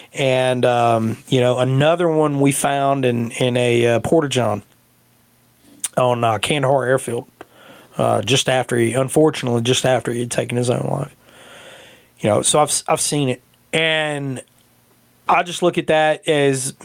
and um, you know another one we found in in a uh, porta john on uh, Kandahar airfield, uh, just after he unfortunately just after he had taken his own life. You know, so I've I've seen it, and I just look at that as